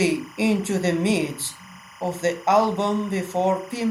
into the meat of the album before Pimp